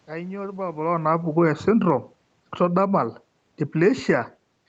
Kainyio irbulabul onaapuku esindirom eEctodermal dysplasia